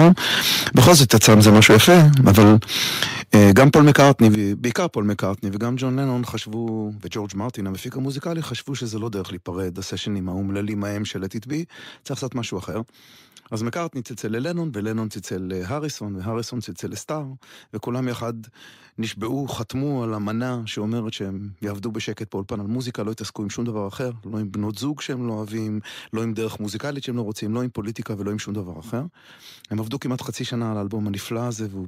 בכל זאת יצא מזה משהו יפה, אבל... אה, גם פול מקארטני, בעיקר פול מקארטני וגם ג'ון לנון חשבו, וג'ורג' מרטין המפיק המוזיקלי חשבו שזה לא דרך להיפרד, הסשנים האומללים ההם של את it be, צריך לעשות משהו אחר. אז מקארטני צלצל ללנון, ולנון צלצל להריסון, והריסון צלצל לסטאר, וכולם יחד נשבעו, חתמו על אמנה שאומרת שהם יעבדו בשקט באולפן על מוזיקה, לא יתעסקו עם שום דבר אחר, לא עם בנות זוג שהם לא אוהבים, לא עם דרך מוזיקלית שהם לא רוצים, לא עם פוליטיקה ולא עם שום דבר אחר. הם עבדו כמעט חצי שנה על האלבום הנפלא הזה, והוא